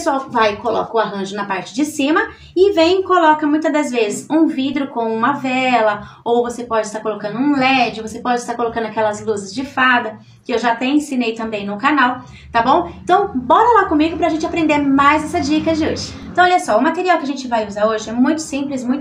pessoal vai e coloca o arranjo na parte de cima e vem e coloca muitas das vezes um vidro com uma vela, ou você pode estar colocando um LED, você pode estar colocando aquelas luzes de fada, que eu já até ensinei também no canal, tá bom? Então bora lá comigo para a gente aprender mais essa dica de hoje. Então olha só, o material que a gente vai usar hoje é muito simples, muito